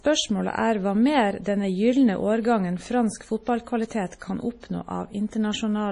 Spørsmålet er hva mer denne gylne årgangen fransk fotballkvalitet kan oppnå av internasjonale